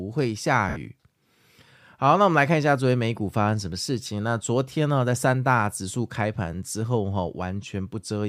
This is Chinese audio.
会下雨。好，那我们来看一下昨天美股发生什么事情。那昨天呢，在三大指数开盘之后，哈，完全不遮